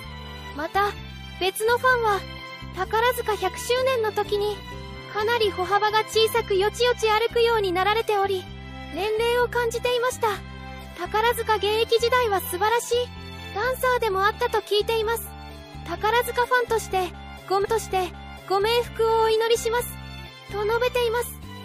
また別のファンは宝塚100周年の時にかなり歩幅が小さくよちよち歩くようになられており年齢を感じていました宝塚現役時代は素晴らしいダンサーでもあったと聞いています宝塚ファンとしてご冥福をお祈りしますと述べています